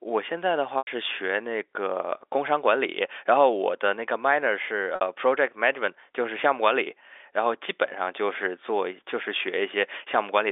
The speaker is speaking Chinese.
我现在的话是学那个工商管理，然后我的那个 minor 是呃 project management，就是项目管理，然后基本上就是做就是学一些项目管理